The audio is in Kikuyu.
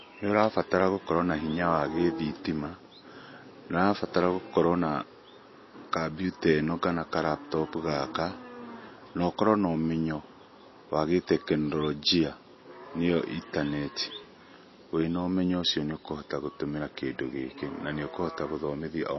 Nĩũrabatara gũkorwo na hinya wa gĩ thitima. Nĩũrabatara gũkorwo na kabiuta ĩno kana ka [laptop] gaka na ũkorwo na ũmenyo wa gĩ tekinoronjia nĩyo intaneti. Wĩna ũmenyo ũcio nĩũkũhota kũhũthĩra kĩndũ gĩkĩ na nĩũkũhota gũthomithia